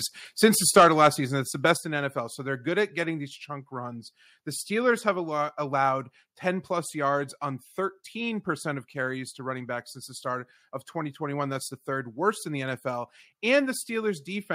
since the start of last season. That's the best in NFL. So they're good at getting these chunk runs. The Steelers have al- allowed 10 plus yards on 13% of carries to running backs since the start of 2021. That's the third worst in the NFL. And the Steelers defense